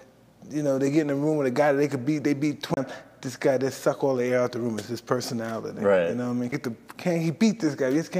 you know, they get in the room with a guy that they could beat, they beat 20 times. This guy, that suck all the air out the room. It's his personality. Right. You know what I mean? get the, can't, he beat this guy. He just